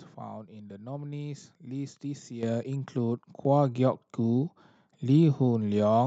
found in the nominees' list this year include Kwa Geok Goo Lee Hoon Leong